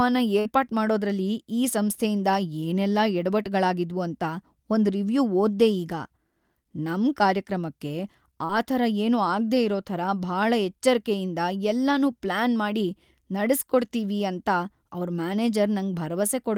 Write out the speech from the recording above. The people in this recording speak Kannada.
ಏರ್ಪಾಟ್‌ ಮಾಡೋದ್ರಲ್ಲಿ ಈ ಸಂಸ್ಥೆಯಿಂದ ಏನೆಲ್ಲ ಯಡವಟ್ಟುಗಳಾಗಿದ್ವು ಅಂತ ಒಂದ್‌ ರಿವ್ಯೂ ಓದ್‌ದೆ ನಾನೀಗ. ನಮ್ ಕಾರ್ಯಕ್ರಮಕ್ಕೆ ಆಥರ ಏನೂ ಆಗ್ದೇ ಇರೋ ಥರ ಭಾಳ ಎಚ್ಚರ್ಕೆಯಿಂದ ಎಲ್ಲನೂ ಪ್ಲಾನ್‌ ಮಾಡಿ ನಡೆಸ್ಕೊಡ್ತೀವಿ ಅಂತ ಅವ್ರ್‌ ಮ್ಯಾನೇಜರ್‌ ನಂಗ್‌ ಭರವಸೆ